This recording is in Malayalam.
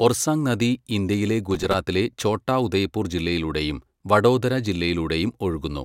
ഒർസാങ് നദി ഇന്ത്യയിലെ ഗുജറാത്തിലെ ഛോട്ടാ ഉദയ്പൂർ ജില്ലയിലൂടെയും വഡോദര ജില്ലയിലൂടെയും ഒഴുകുന്നു.